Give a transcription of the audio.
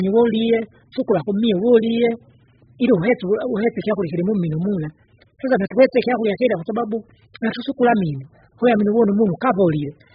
uvolie, usukula kumie volie, ila uhesa wula wuhesa ikyakurya ikirimumino mula, sasa natuwese ikyakurya kira kwasababu, natusukura amimino, kurya amino vonu umumu kavolile,